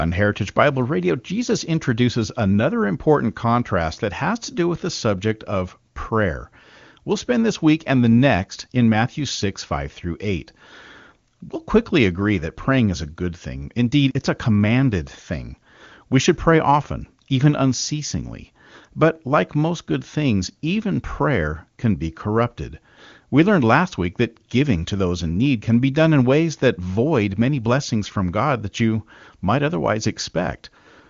on Heritage Bible Radio, Jesus introduces another important contrast that has to do with the subject of prayer. We'll spend this week and the next in Matthew 6, 5 through 8. We'll quickly agree that praying is a good thing. Indeed, it's a commanded thing. We should pray often, even unceasingly. But like most good things, even prayer can be corrupted. We learned last week that giving to those in need can be done in ways that void many blessings from God that you might otherwise expect.